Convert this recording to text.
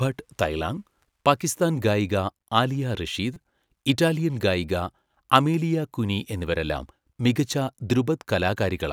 ഭട്ട് തൈലാങ്, പാകിസ്ഥാൻ ഗായിക ആലിയ റഷീദ്, ഇറ്റാലിയൻ ഗായിക Amelia Cuni എന്നിവരെല്ലാം മികച്ച ധ്രുപദ് കലാകാരികളാണ്.